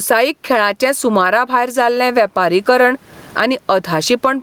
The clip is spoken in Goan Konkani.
वेवसायीक खेळाचें सुमराभायर जाल्लें वेपारीकरण आनी अधाशीपण